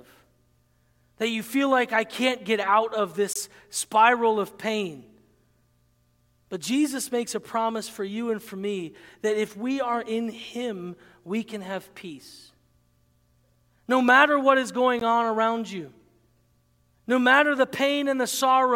that you feel like I can't get out of this spiral of pain. But Jesus makes a promise for you and for me that if we are in Him, we can have peace. No matter what is going on around you, no matter the pain and the sorrow,